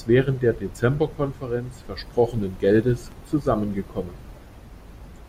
während der Dezemberkonferenz versprochenen Geldes zusammengekommen.